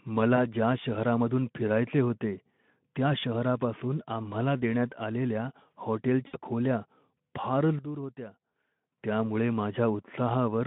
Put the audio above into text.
मला ज्या शहरामधून फिरायचे होते त्या शहरापासून आम्हाला देण्यात आलेल्या हॉटेलच्या खोल्या फारच दूर होत्या, त्यामुळे माझ्या उत्साहावर